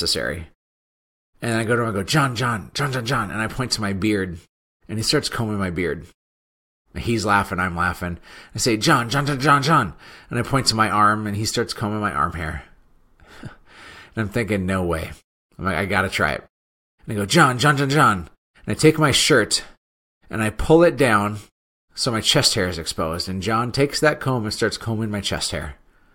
unnecessary. And I go to him, I go, John, John, John, John, John. And I point to my beard, and he starts combing my beard. He's laughing, I'm laughing. I say, John, John, John, John, John. And I point to my arm, and he starts combing my arm hair. and I'm thinking, no way. I'm like, I gotta try it. And I go, John, John, John, John. And I take my shirt and I pull it down so my chest hair is exposed. And John takes that comb and starts combing my chest hair.